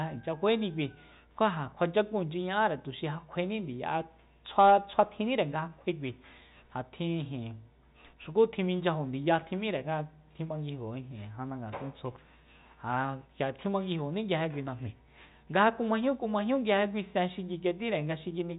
ja inchya fa'eni kui ku ja kjuachakunchi ña'are tuxi kjuaení ndiya'e tsjua- tsjua tjinnire nga ja kjuae kui ja tjin ijin xuku tjiminchyajo ndiya tjim'íre nga tjimanguijo ijin janda ngasuntsju ja k'ia kjimanguijoní nguije kui najmíi nga ja kumajñúkumajñú nguije kuisen xi kik'etíre nga xi